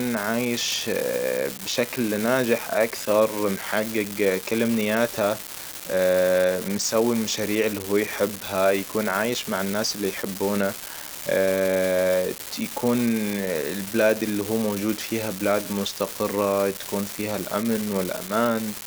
عايش بشكل ناجح أكثر نحقق كل أمنياته مسوي مشاريع اللي هو يحبها يكون عايش مع الناس اللي يحبونه. تكون البلاد اللي هو موجود فيها بلاد مستقرة تكون فيها الأمن والأمان.